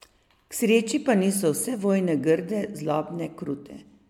K sreči pa niso vse vojne grde, zlobne, krute.